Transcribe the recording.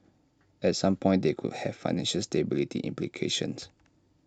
at some point they could have financial stability implications